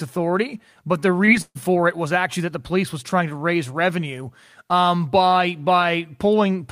authority, but the reason for it was actually that the police was trying to raise revenue um, by by pulling